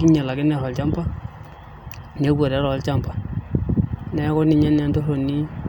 kiinyiak ake neer olshamba nepuo tiatua olshamba neeku ninye naa entoroni